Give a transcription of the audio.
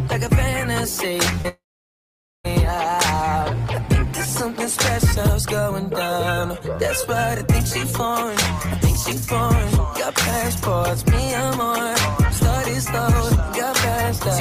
like a fantasy me. Uh, I think there's something special's going down. That's what I think she's foreign. I think she's foreign. Got passports, me, I'm on. Started slow, got fast. She